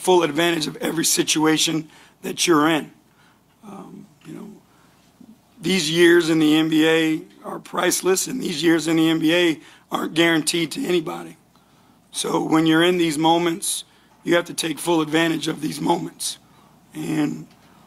full advantage of every situation that you're in. Um, you know, these years in the NBA are priceless, and these years in the NBA aren't guaranteed to anybody. So when you're in these moments, you have to take full advantage of these moments. And